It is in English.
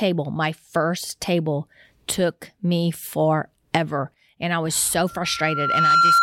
table, my first table, took me forever. And I was so frustrated, and I just